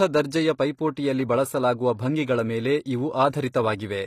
ದರ್ಜೆಯ ಪೈಪೋಟಿಯಲ್ಲಿ ಬಳಸಲಾಗುವ ಭಂಗಿಗಳ ಮೇಲೆ ಇವು ಆಧರಿತವಾಗಿವೆ.